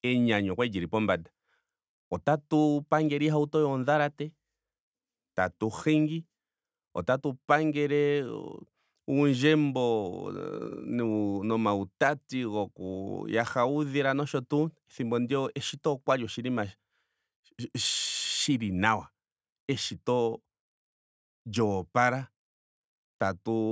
enyanyu okwali lili pombanda. Otatu pangele iihauto yoodhalate. tatu hingi. otatu pangele uundjembo nomatati goku yaha uudhila nosho tuu. Ethimbo ndiya eshito okwali oshinima sha- shi- shili nawa. Eshito lyoopala. tatu